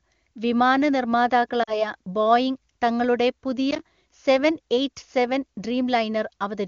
വിമാന നിർമ്മാതാക്കളായ ബോയിംഗ് തങ്ങളുടെ പുതിയ സെവെന്‍ എയ്റ്റ് സെവെന്‍ ഡ്രീംലൈനർ